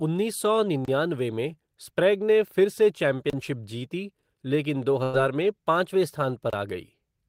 उन्नीस सौ निन्यानवे में, स्प्रेग ने फिर से चैंपियनशिप जीती लेकिन दो हजार में पांचवें स्थान पर आ गई।